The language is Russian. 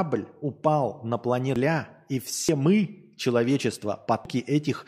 упал на планету Земля, и все мы, человечество, потомки этих